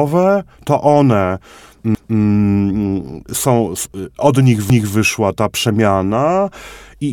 to one mm, są, od nich wyszła ta przemiana i,